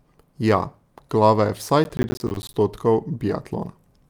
Ja, glava je vsaj trideset odstotkov biatlona.